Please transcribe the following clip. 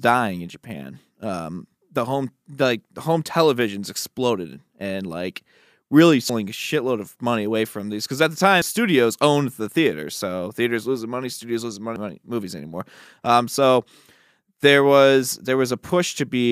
dying in Japan. Um, the home like home televisions exploded, and like really start pulling a shitload of money away from these because at the time studios owned the theaters, so theaters losing money, studios losing money, money movies anymore. Um, so there was there was a push to be